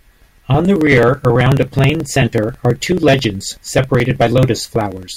On the rear, around a plain center, are two legends separated by lotus flowers.